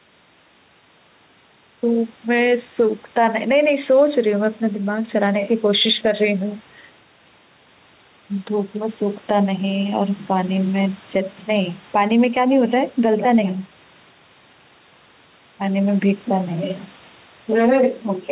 तो मैं सूखता नहीं नहीं नहीं सोच रही हूँ मैं अपना दिमाग चलाने की कोशिश कर रही हूँ धूप में सूखता नहीं और पानी में जत नहीं पानी में क्या नहीं होता है गलता नहीं पानी में भीगता नहीं ओके